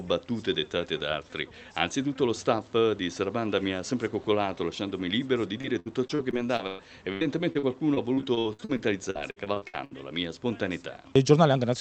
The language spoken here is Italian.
battute dettate da altri. Anzitutto lo staff di Sarabanda mi ha sempre coccolato, lasciandomi libero di dire tutto ciò che mi andava. Evidentemente qualcuno ha voluto strumentalizzare, cavalcando la mia spontaneità. I giornali anche